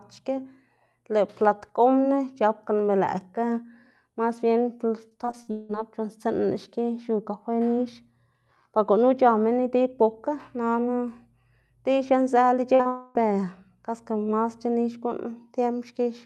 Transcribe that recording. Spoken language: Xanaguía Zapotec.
xki, lëꞌ plat gomna c̲h̲apganá lëꞌkga mas bien nap tas yu c̲h̲unnstsiꞌnn- ná xki xiu kafe nix, ber gunu c̲h̲a minn idib bokga nana li xienzëla ic̲h̲̲ë ber kaske masc̲h̲a nix guꞌn tiemb xki